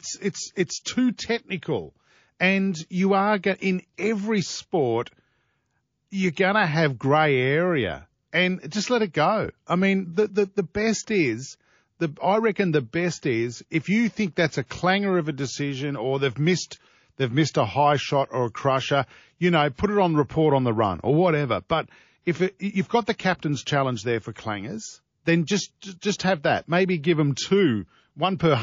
It's it's it's too technical, and you are get, in every sport. You're gonna have grey area and just let it go. I mean, the, the, the best is the I reckon the best is if you think that's a clanger of a decision or they've missed they've missed a high shot or a crusher, you know, put it on report on the run or whatever. But if it, you've got the captain's challenge there for clangers, then just just have that. Maybe give them two, one per